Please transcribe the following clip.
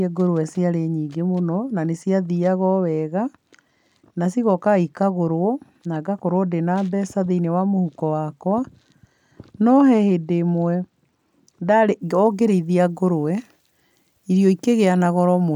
ngũrũwe ciarĩ nyingĩ mũno, na nĩ ciathiaga o wega, na cigoka ikagũrwo na ngakorwo ndĩna mbeca thĩiniĩ wa mũhuko wakwa, no he hĩndĩ ĩmwe o ngĩrĩithia ngũrũwe, irio ikĩgĩa na goro